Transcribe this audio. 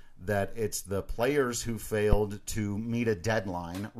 that it's the players who failed to meet a deadline,